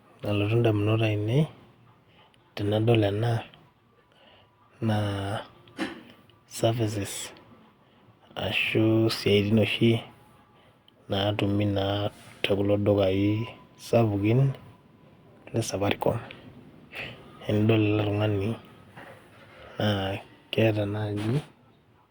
nalotu indamunot ainei tenadol ena naa services ashu isiaitin oshi naatumi naa tokulo dukai sapukin le safaricom enidol ele tung'ani naa keeta naaji